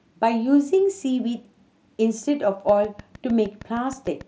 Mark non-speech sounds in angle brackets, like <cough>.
by using seaweed <unintelligible> of oil to make plastic